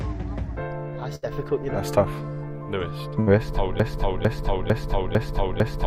That's difficult, you know. That's tough. Newest. Newest. Oldest.